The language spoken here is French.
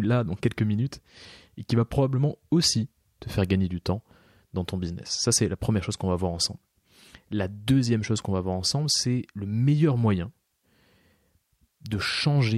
là, dans quelques minutes, et qui va probablement aussi te faire gagner du temps dans ton business. Ça, c'est la première chose qu'on va voir ensemble. La deuxième chose qu'on va voir ensemble, c'est le meilleur moyen de changer